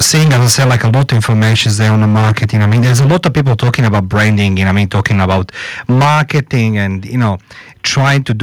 seeing, as I said, like a lot of information is there on the marketing. I mean, there's a lot of people talking about branding and I mean, talking about marketing and, you know, trying to